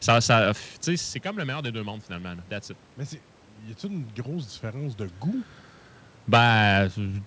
ça, c'est comme le meilleur des deux mondes finalement. That's it. Mais y a-t-il une grosse différence de goût ben,